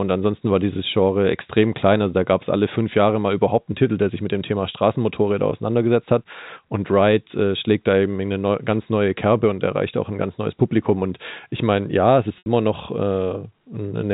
und ansonsten war dieses Genre extrem klein. Also da gab es alle fünf Jahre mal überhaupt einen Titel, der sich mit dem Thema Straßenmotorräder auseinandergesetzt hat. Und Ride äh, schlägt da eben eine neu, ganz neue Kerbe und erreicht auch ein ganz neues Publikum. Und ich meine, ja, es ist immer noch äh, eine